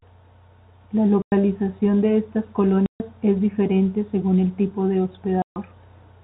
La localización de estas colonias es diferente según el tipo de hospedador.